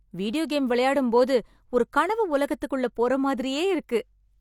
Video game விளையாடும்போது ஒரு கனவு உலகத்துக்குள்ள போற மாதிரியே இருக்கு.